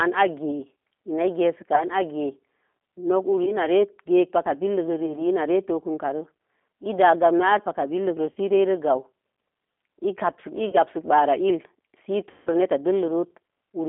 boo sə agə ina i gehkan ige. Nok wuri ina regə paka billək rea're ire tokunka kare. Ida'a gekə paka billək ge sə i re ganwu gamsi ba'arainen. Sə i turo paka dəllənkə huri